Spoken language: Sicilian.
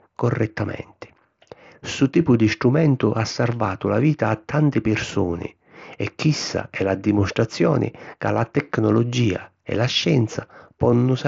correttamenti. Ssu tipu di strumentu ha sarvatu la vita a tanti pirsuni e chissa è la dimostrazioni ca la tecnologìa e la scienza ponnu